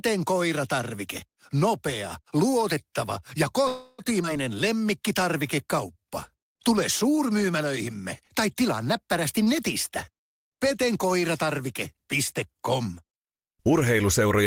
Peten koiratarvike. Nopea, luotettava ja kotimainen lemmikkitarvikekauppa. Tule suurmyymälöihimme tai tilaa näppärästi netistä. petenkoiratarvike.com Urheiluseurojen